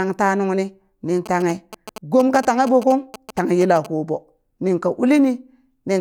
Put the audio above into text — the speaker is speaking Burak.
mangta nungni nin tanghe gom ka tangheɓo kung tang yelakoɓo ninka ulini nin